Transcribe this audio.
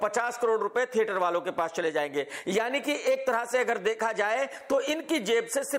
50 करोड़ रुपए थिएटर वालों के पास चले जाएंगे यानी कि एक तरह से अगर देखा जाए तो इनकी जेब से